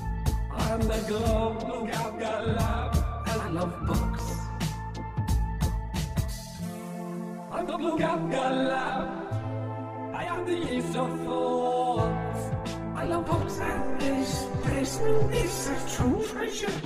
I'm the globe, look out, got love. I love books. I'm the look out, got love. I am the yeast of thoughts. I love books and this, this, this is true treasure.